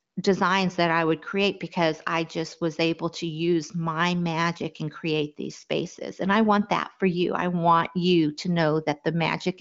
designs that I would create because I just was able to use my magic and create these spaces. And I want that for you. I want you to know that the magic